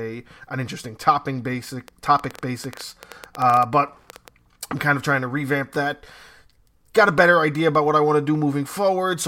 a an interesting topic basic topic basics. Uh, but I'm kind of trying to revamp that got a better idea about what I want to do moving forward. So